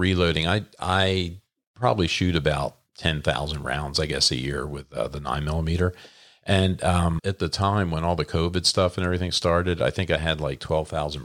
reloading, I, I probably shoot about 10,000 rounds, I guess, a year with uh, the nine millimeter. And, um, at the time when all the COVID stuff and everything started, I think I had like 12,000